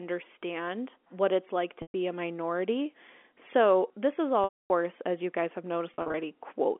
understand what it's like to be a minority. So, this is all, course, as you guys have noticed already,